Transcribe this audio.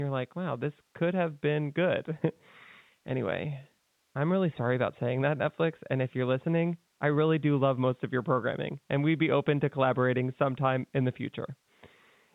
you're like, wow, this could have been good. anyway, I'm really sorry about saying that, Netflix. And if you're listening, I really do love most of your programming and we'd be open to collaborating sometime in the future.